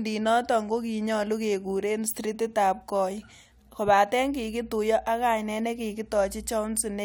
kundinoton kokinyolu kekuren strititab goik, kobaten kikituyo ak kainet nekikitochi Chauncey